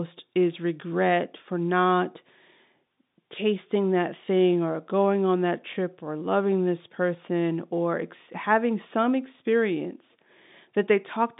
is regret for not tasting that thing or going on that trip or loving this person or ex- having some experience that they talk